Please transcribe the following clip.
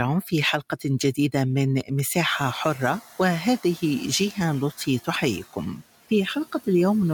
في حلقه جديده من مساحه حره وهذه جيهان لطفي تحييكم. في حلقه اليوم